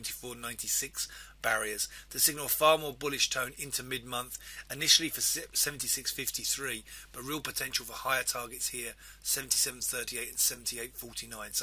74.96 barriers to signal far more bullish tone into mid-month, initially for 76.53, but real potential for higher targets here, 77.38 and 78.49.